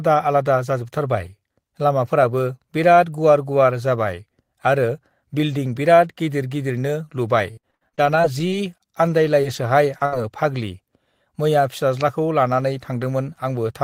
आलादा आलादा जाजोबथारबाय। लामाफोराबो बिरात गुवार-गुवार जाबाय आरो बिल्दिं (Building) बिरात गिदिर-गिदिरनो लुबाय दाना जि आन्दायलायोसोहाय आङो फागलि। मैया फिसाज्लाखौ लानानै थांदोंमोन आंबो